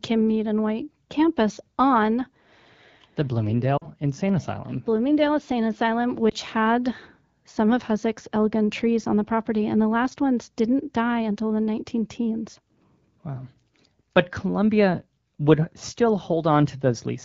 McKim, Mead, and White campus on the Bloomingdale Insane Asylum. Bloomingdale Insane Asylum, which had some of Hosack's Elgin trees on the property, and the last ones didn't die until the 19 teens. Wow. But Columbia would still hold on to those leases.